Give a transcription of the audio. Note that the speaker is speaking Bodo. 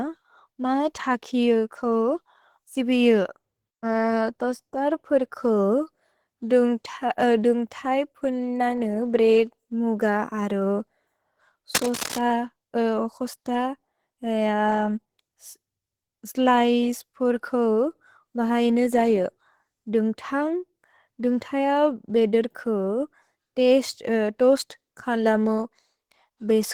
मा थकियो को सिपियो। तोस्तर् पुर को दुन्ग् थै पुन् नने ब्रेत् मुग अरो। सोस्त, उह्, खोस्त, उह्, स्लिचे पुर को बहय् न जयो। दुन्ग् थन्ग्, दुन्ग् थय बेदर् को तोअस्त् खलम। भेस्को